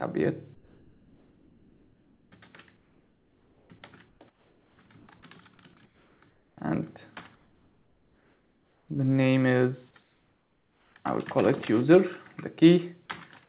copy it and the name is I will call it user the key